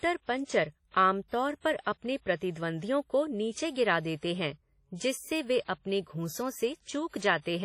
puncture आम तौर पर अपने प्रतिद्वंद्वियों को नीचे गिरा देते हैं जिससे वे अपने घूँसों से चूक जाते